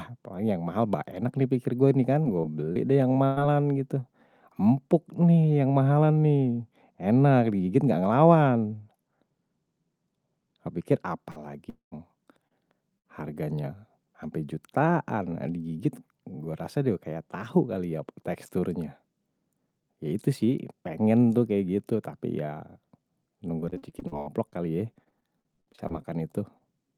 apalagi yang mahal enak nih pikir gue ini kan gue beli deh yang mahalan gitu empuk nih yang mahalan nih enak digigit gak ngelawan gue pikir apalagi yang harganya hampir jutaan yang digigit gue rasa dia kayak tahu kali ya teksturnya ya itu sih pengen tuh kayak gitu tapi ya gue nunggu rejeki lomplok kali ya bisa makan itu.